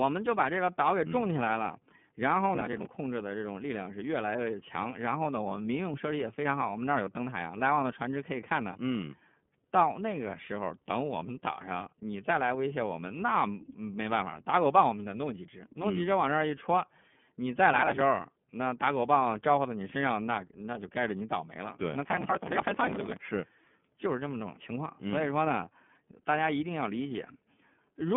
们就把这个岛给种起来了。然后呢，这种控制的这种力量是越来越强。然后呢，我们民用设施也非常好，我们那儿有灯塔啊，来往的船只可以看呢。嗯，到那个时候，等我们岛上你再来威胁我们，那没办法，打狗棒我们得弄几只，弄几只往这儿一戳。你再来的时候，那打狗棒招呼到你身上，那那就该着你倒霉了。对，那苍蝇拍总是要拍苍蝇的，对不对？是，就是这么种情况。所以说呢，大家一定要理解。如